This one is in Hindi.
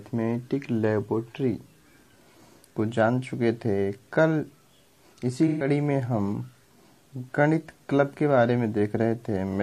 मैथमेटिक लेबोरेटरी को जान चुके थे कल इसी कड़ी में हम गणित क्लब के बारे में देख रहे थे